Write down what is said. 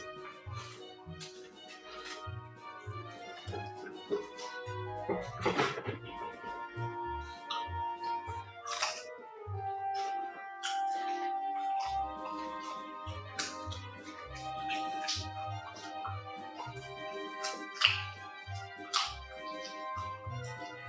Thank you.